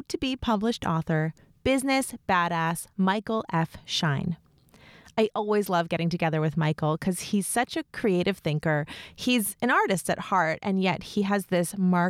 to be published author, business badass Michael F. Schein. I always love getting together with Michael because he's such a creative thinker. He's an artist at heart, and yet he has this